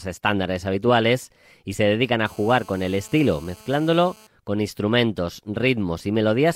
estándares habituales y se dedican a jugar con el estilo, mezclándolo con instrumentos, ritmos y melodías